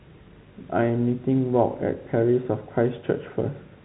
I am meeting Walt at Parish of Christ Church first